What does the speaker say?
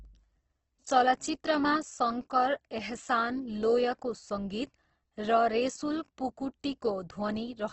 चलचित्रमा शङ्कर, एहसान, लोयको सङ्गीत र रेसुल पुकुट्टीको ध्वनि